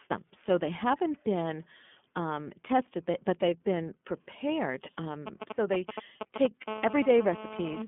them. So they haven't been um, tested, that, but they've been prepared. Um, so they take everyday recipes